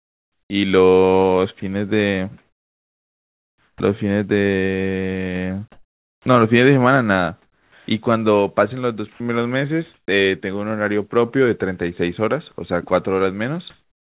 y los fines de, Los fines de... No, los fines de semana nada. Y cuando pasen los dos primeros meses, eh, tengo un horario propio de 36 horas, o sea, 4 horas menos,